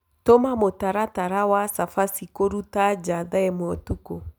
tuma mũtaratara wa chabachĩ kũrũta ja thaaĩmweũtũkũ